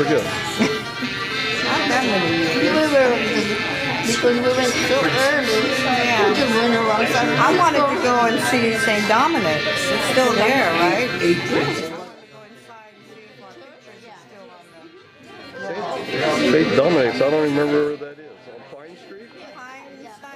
forget. not that many years. because we went so early. I wanted to go and see St. Dominic's. It's still there, right? I wanted to go inside and see if my pictures are still on the St. Dominic's, I don't remember where that is. On Pine Street? Pine